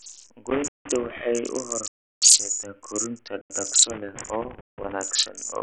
Goynta waxay u horseeddaa korriin dhakhso leh oo wanaagsan oo